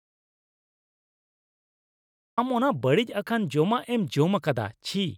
ᱟᱢ ᱚᱱᱟ ᱵᱟᱹᱲᱤᱡ ᱟᱠᱟᱱ ᱡᱚᱢᱟᱜ ᱮᱢ ᱡᱚᱢ ᱟᱠᱟᱫᱟ ᱾ ᱪᱷᱤ !